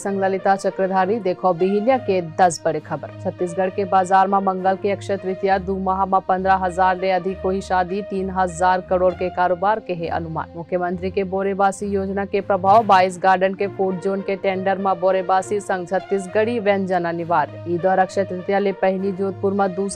संग ललिता चक्रधारी देखो बिहिलिया के दस बड़े खबर छत्तीसगढ़ के बाजार में मंगल के अक्षय तृतीया दो माह में पंद्रह हजार ले अधिक हुई शादी तीन हजार करोड़ के कारोबार के है अनुमान मुख्यमंत्री के बोरेबासी योजना के प्रभाव बाईस गार्डन के फूड जोन के टेंडर में बोरेबासी संघ छत्तीसगढ़ी व्यंजन अनिवार्य ईद और अक्षय तृतीया ले पहली जोधपुर में दो